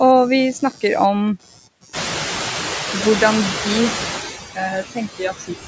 Og vi snakker om hvordan de tenker at psykisk